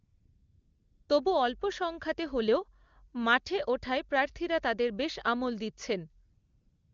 তবুঅল্প সংখ্যাতে হলেও নাম ওঠায়প্রার্থীরা তাঁদের বেশআমল দিচ্ছেন